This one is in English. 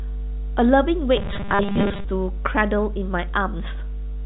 A loving weight I used to cradle in my arms